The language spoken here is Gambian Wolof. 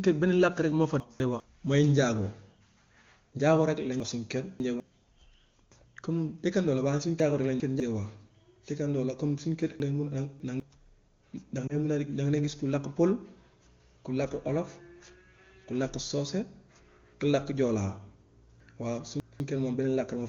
kër benn làkk rek moo fa dee wax mooy njaago njaago rek lañ dee wax suñ kër. Comme dëkkandoo la waaye suñ kër njaago rek lañ dee wax, dëkkandoo la comme suñ kër na nga dee mun a, danga dee mun a, danga dee gis ku làkk pël, ku làkk olof, ku làkk soose, ku làkk joolaa. Waaw suñ kër moom benn làkk moo